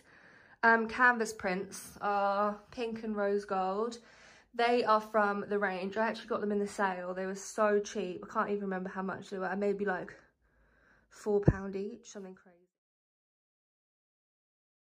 um, canvas prints are pink and rose gold. They are from The Range. I actually got them in the sale. They were so cheap. I can't even remember how much they were. Maybe like four pound each, something crazy. But really like them, but they're from The